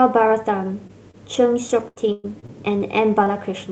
Baratham Chng Seok Tin and M Balakrishnan